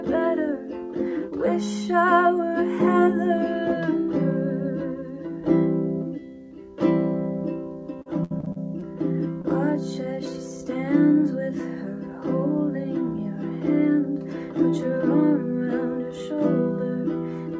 wish I were Heather Watch as she stands with her holding your hand Put your arm around her shoulder